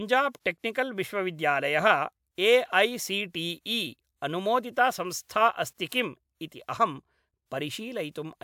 Punjab technical विश्वविद्यालयः AICTE. अनुमोदिता संस्था अस्ति किम् इति अहं परिशीलयितुम्